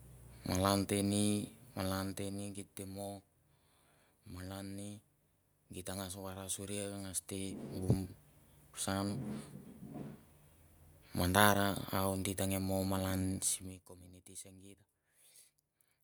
malan te ni. malan te ni git te mo. malan ni ita ngas varasuria ngas te bu saun. madara how di teng nga mo malan simi komuniti se geit